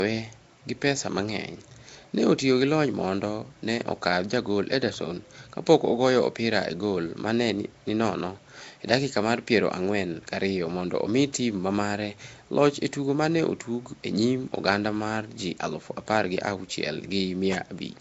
gi pesa mangeny, ne otiyo gi lony mondo ne okadh jagol Ederson kapok ogoyo opira e gol ma ne ninono e dakika mar piero ang'wen gariyo mondo omii tim mamare loch e tugo ma ne otug e nyim oganda mar ji aluf apar gi auchiel gi mia abich.